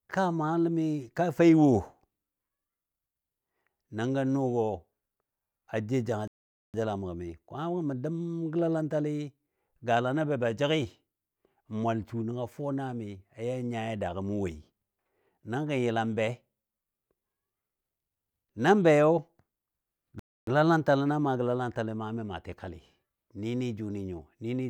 kaa malami kaa fei wo nəngɔ nʊgɔ a jou jangajəl a mə gəmi. Kwamago mə doum gəlalantali, galana be ba jəggi n mwal su nəngɔ a fuwa naa mi a ya nyai a daagɔ mə woi, nəngɔ n yəla n be, na beyɔ gəlalantalɔ nan maa gəlalantali maa mi maa tikalɨ, nɨ nɨ jʊnɨ nyo, nɨ nɨ